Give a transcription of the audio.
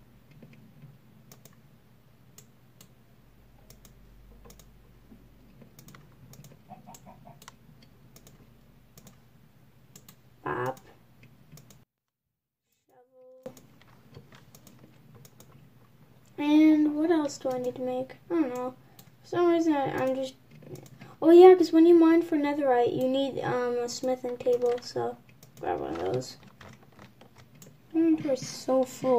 And what else do I need to make? I don't know. For some reason, I, I'm just... Oh, yeah, because when you mine for netherite, you need um, a smithing table, so grab one of those. We're so full.